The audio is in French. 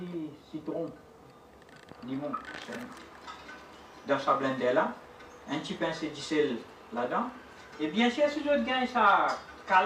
du citron ni dans sa blender là un petit pincé de sel là-dedans et bien sûr si l'autre gagne ça cala